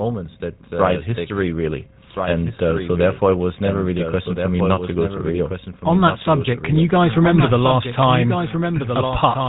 moments that uh, they write history really, and uh, so therefore it was never really a question for me not to go to Rio. On that subject, can you guys remember the last